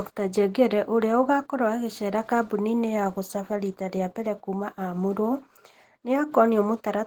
Dr Njeng’ere, ũrĩa agakorwo agĩceera kambũni-inĩ ya gũcaba riita rĩa mbere kuuma aamũrwo, nĩ akonio mũtaratara